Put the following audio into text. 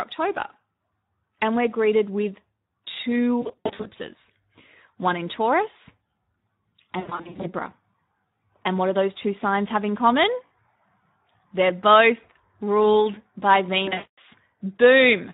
October and we're greeted with two eclipses one in Taurus and one in Libra. And what do those two signs have in common? They're both ruled by Venus. Boom!